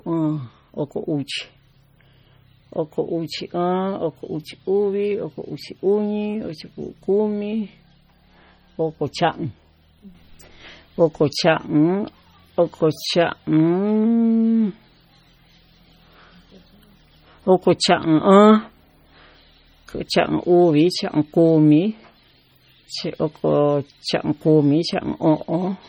óón, oko uxi, oko uxi oon, oko uxi uvi, oko uxi uñi, oko chaun, oko chaun, oko chaon oon, oko chaon uvi, oko chaon komi, oko xhaon o'on,